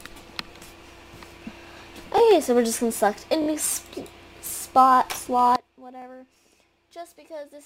Okay, so we're just gonna select any spot, slot, whatever. Just because this